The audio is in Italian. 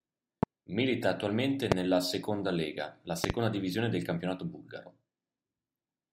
Milita attualmente nella Seconda Lega, la seconda divisione del campionato bulgaro.